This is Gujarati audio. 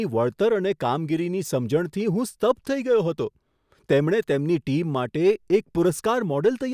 વળતર અને કામગીરીની સમજણથી હું સ્તબ્ધ થઈ ગયો હતો. તેમણે તેમની ટીમ માટે એક પુરસ્કાર મોડેલ